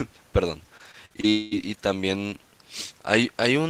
perdón. Y, y también hay, hay